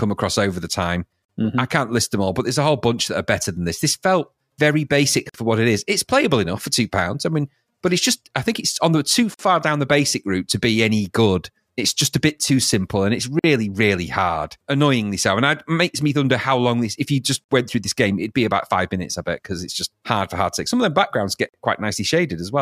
come across over the time. Mm-hmm. I can't list them all, but there's a whole bunch that are better than this. This felt very basic for what it is. It's playable enough for two pounds. I mean, but it's just I think it's on the too far down the basic route to be any good. It's just a bit too simple and it's really, really hard. Annoyingly so. And it makes me wonder how long this, if you just went through this game, it'd be about five minutes, I bet, because it's just hard for hard to take. Some of the backgrounds get quite nicely shaded as well